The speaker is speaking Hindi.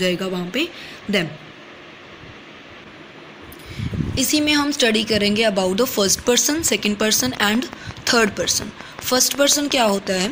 जाएगा वहाँ पे देम इसी में हम स्टडी करेंगे about the first person second person and third person first person क्या होता है